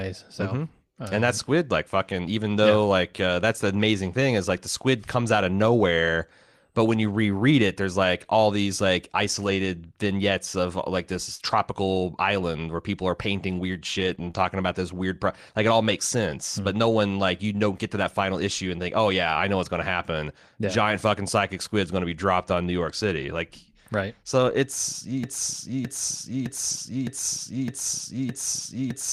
ways. So. Mm-hmm. Um, and that squid, like fucking, even though yeah. like uh, that's the amazing thing is like the squid comes out of nowhere but when you reread it, there's like all these like isolated vignettes of like this tropical island where people are painting weird shit and talking about this weird pro- like it all makes sense. Mm-hmm. But no one like you don't get to that final issue and think, oh yeah, I know what's going to happen. Yeah. Giant fucking psychic squid's going to be dropped on New York City. Like right. So it's you,